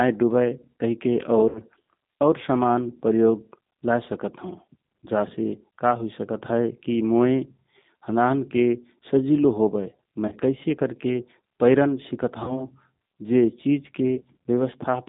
नाय बुडय कहिके और और समान प्रयोगम्र लय सकत हौ । जा से का हुइ हए कि मोय हदानके सजिलो होवय मय कैसे करके पैरन सिकसकत । जे चीज़ के व्यवस्थापनसे